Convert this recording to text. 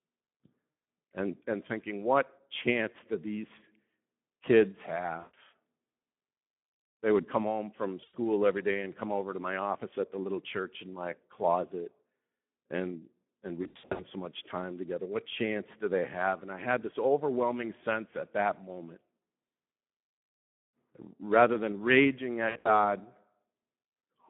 and, and thinking, what chance do these kids have? They would come home from school every day and come over to my office at the little church in my closet. And and we'd spend so much time together. What chance do they have? And I had this overwhelming sense at that moment. Rather than raging at God,